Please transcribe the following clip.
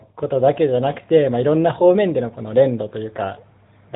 ことだけじゃなくて、まあ、いろんな方面でのこの連動というか、が